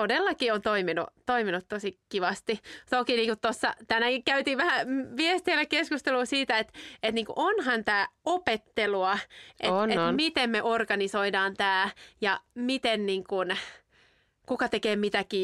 todellakin on toiminut, toiminut tosi kivasti. Toki niin kuin tuossa tänäänkin käytiin vähän viesteillä keskustelua siitä, että, että niin kuin onhan tämä opettelua, että, on, että miten me organisoidaan tämä ja miten niin kuin, kuka tekee mitäkin